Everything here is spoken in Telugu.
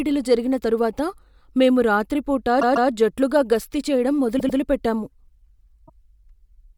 జరిగిన తరువాత మేము రాత్రి పూట జట్లుగా గస్తీ చెయ్యడం మొదలుపెట్టాము.